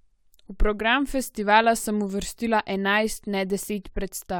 V program festivala sem uvrstila enajst, ne deset predstav.